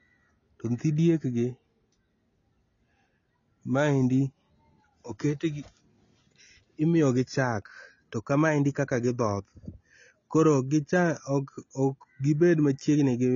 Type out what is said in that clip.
To nyithi diekgi maendi oketgi imiyo gi chak to kama endi e kaka gidhok . Koro ok gibed machiegni